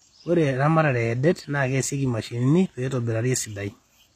ore eramatare eedet naa keasieki imashinini peeitobirari esidai